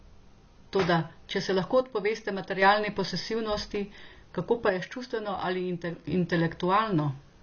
Toda, če se lahko odpoveste materialni posesivnosti, kako pa je s čustveno ali intelektualno?